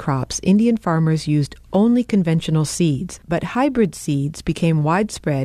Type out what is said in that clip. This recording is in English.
crops, Indian farmers used only conventional seeds, but hybrid seeds became widespread